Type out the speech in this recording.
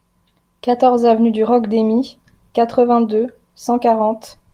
quatorze avenue du Roc Deymie, quatre-vingt-deux, cent quarante,